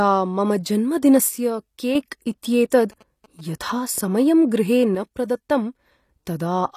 मम जन्मदिनस्य केक् इत्येतद् यथासमयं गृहे न प्रदत्तं तदा